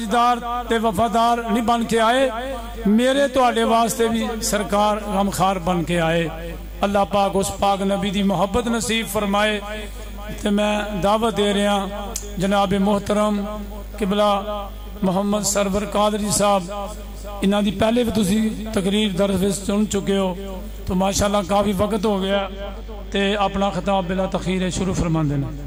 ताजदार ते वफादार नहीं बन के आए मेरे थोड़े तो वास्ते भी सरकार गमखार बन के आए अल्लाह पाक उस पाक नबी की मोहब्बत नसीब फरमाए तो मैं दावत दे रहा जनाब मोहतरम किबला मुहम्मद ਸਰਵਰ कादरी साहब ਇਹਨਾਂ ਦੀ ਪਹਿਲੇ ਵੀ ਤੁਸੀਂ ਤਕਰੀਰ ਦਰਸ ਵਿੱਚ ਸੁਣ ਚੁੱਕੇ ਹੋ ਤਾਂ ਮਾਸ਼ਾਅੱਲਾ ਕਾਫੀ ਵਕਤ ਹੋ ਗਿਆ ਤੇ ਆਪਣਾ ਖਿਤਾਬ ਬਿਲਾ ਤਖੀਰ ਸ਼ੁਰੂ ਫਰਮਾਉਂਦੇ